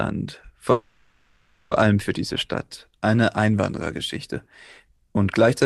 Land, vor allem für diese Stadt, eine Einwanderergeschichte. Und gleichzeitig